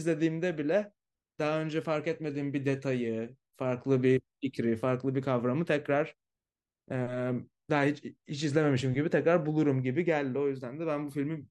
izlediğimde bile daha önce fark etmediğim bir detayı, farklı bir fikri, farklı bir kavramı tekrar ee, daha hiç, hiç izlememişim gibi tekrar bulurum gibi geldi. O yüzden de ben bu filmi